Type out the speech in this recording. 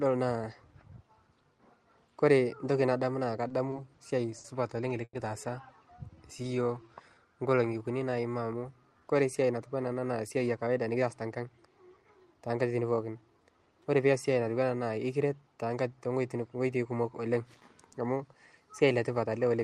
naa kore entoki nadamu naa kadamu esiai supat oleng' nekitaasa siyiook inkolong'i kunyik naima amu kore siai natiu enaa ena nee esiai e kawaida nekiasita tee nkatitin pookin. Kore pias esiai natiu enaa ena naa ekiret tee nkatiti too wueitin kumok oleng' amu esiai le tipat oleng'